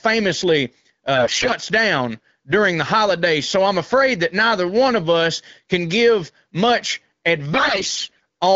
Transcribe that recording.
famously uh, shuts down during the holidays. So I'm afraid that neither one of us can give much advice